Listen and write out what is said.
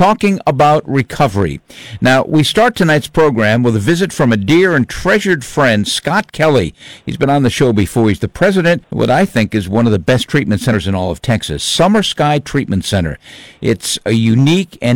talking about recovery. Now, we start tonight's program with a visit from a dear and treasured friend, Scott Kelley. He's been on the show before. He's the president of what I think is one of the best treatment centers in all of Texas, Summer Sky Treatment Center. It's a unique and